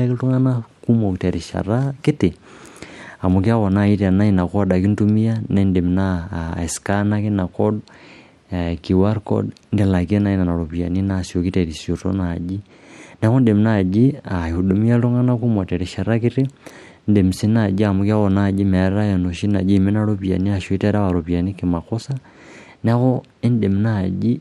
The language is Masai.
kumok terishata kiti